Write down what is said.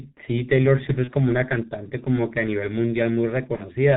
sí, Taylor Swift es como una cantante como que a nivel mundial muy reconocida.